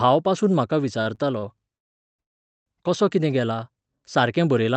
भावपासून म्हाका विचारतालो, कसो कितें गेला, सारकें बरयलां